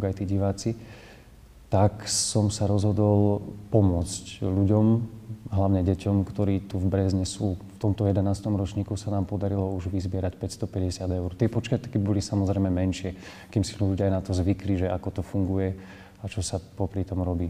aj tí diváci, tak som sa rozhodol pomôcť ľuďom hlavne deťom, ktorí tu v Brezne sú. V tomto 11. ročníku sa nám podarilo už vyzbierať 550 eur. Tie počiatky boli samozrejme menšie, kým si ľudia na to zvykli, že ako to funguje a čo sa popri tom robí.